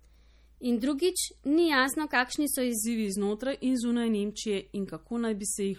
In drugič, ni jasno, kakšni so izzivi znotraj in zunaj Nemčije in kako naj bi se jih